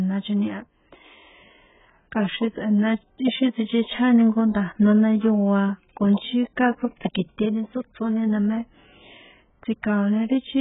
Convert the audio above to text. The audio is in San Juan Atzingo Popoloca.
tsꞌe̱nachoni kja̱xin tsꞌe̱na ixi sinchechjáni jnko nda̱jna jna yóa con chika tsó tsi̱kiṭeni tsóchroni na mé tsi̱kaon ri